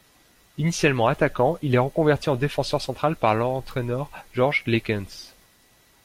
Initialement attaquant, il est reconverti en défenseur central par l'entraîneur Georges Leekens.